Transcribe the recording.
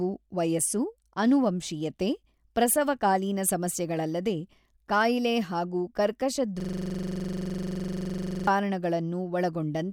ವಯಸ್ಸು, ಅನುವಂಶೀಯತೆ, ಪ್ರಸವಕಾಲೀನ ಸಮಸ್ಯೆಗಳಲ್ಲದೇ ಕಾಯಿಲೆ ಹಾಗೂ ಕರ್ಕಶಧ್ವನಿಗಳಂತಹ ಕಾರಣಗಳನ್ನು ಒಳಗೊಂಡಂತೆ